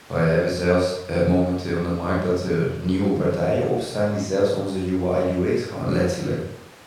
Oh Wij hebben zelfs eh, momenteel in de markt dat er nieuwe partijen opstaan die zelfs onze UI, UX gewoon letterlijk